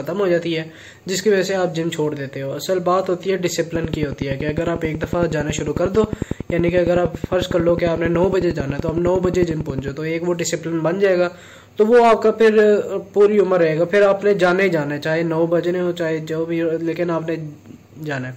ख़त्म हो जाती है जिसकी वजह से आप जिम छोड़ देते हो असल बात होती है डिसिप्लिन की होती है कि अगर आप एक दफ़ा जाना शुरू कर दो यानी कि अगर आप फ़र्ज़ कर लो कि आपने नौ बजे जाना है तो आप नौ बजे जिम पहुँचो तो एक वो डिसिप्लिन बन जाएगा तो वो आपका फिर पूरी उम्र रहेगा फिर आपने जाने ही जाना है चाहे नौ बजने हो चाहे जो भी लेकिन आपने जाना है